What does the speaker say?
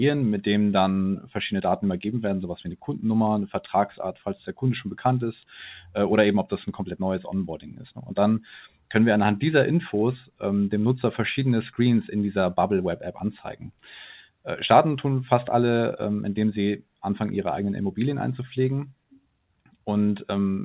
mit dem dann verschiedene Daten übergeben werden, sowas wie eine Kundennummer, eine Vertragsart, falls der Kunde schon bekannt ist, äh, oder eben ob das ein komplett neues Onboarding ist. Ne? Und dann können wir anhand dieser Infos ähm, dem Nutzer verschiedene Screens in dieser Bubble Web App anzeigen. Äh, starten tun fast alle, ähm, indem sie anfangen, ihre eigenen Immobilien einzupflegen. Und ähm,